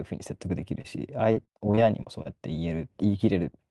いうふうに説得できるし、あい、親にもそうやって言える、言い切れる、